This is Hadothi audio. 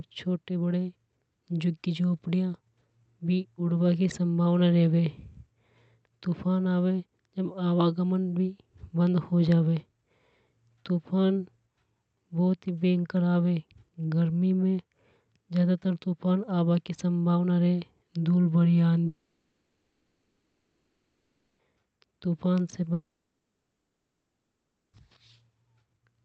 छोटे बड़े ज़ुक्की झोपड़ीया भी उड़बा की संभावना रेवे। तूफान आवे जब आवागमन भी बंद हो जावे। तूफान बहुत ही भयंकर आवे। गर्मी में ज्यादातर तूफान आबा की संभावना रेवे। धूलभरी आंधियां तूफान से